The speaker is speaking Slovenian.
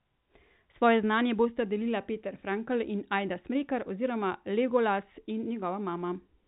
Svoje znanje bosta delila Peter Frankl in Ajda Smrekar oziroma Legolas in njegova mama!